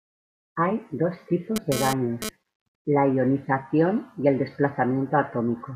Hay dos tipos de daños: la ionización y el desplazamiento atómico.